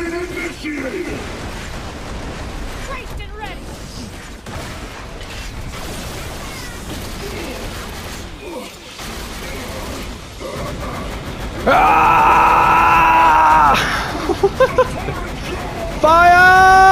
initiated! Ah!